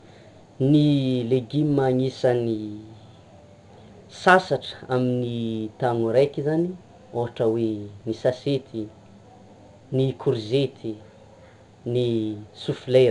Ny legioma anisan'ny sasatra amin'ny taona raiky zany: ôhatra hoe: ny sasety, ny courgette, ny choux fleurs.